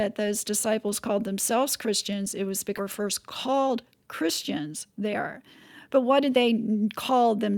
that those disciples called themselves Christians, it was because were first called Christians there but what did they call